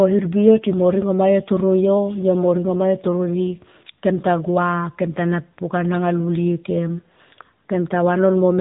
hermbi yo timo ringo ma yo toro yo yo mo ringo ma yo toro di kem ta gua kem ta na pukana nga lulie kem, kem ta vanon mo